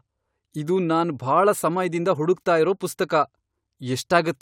ಇದು ನಾನ್ ಭಾಳ ಸಮಯ್ದಿಂದ ಹುಡುಕ್ತಾ ಇರೋ ಪುಸ್ತಕ. ಎಷ್ಟಾಗತ್ತೆ